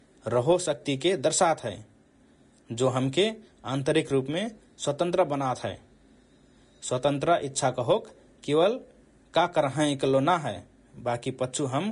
रहो शक्तिके दर्शात हए, जो हमके आन्तरिक रुपमे स्वतन्त्र बनात हए । स्वतन्त्र इच्छा कहोक केवल क करहएँ इकल्लो ना हए, बाकि पच्छु हम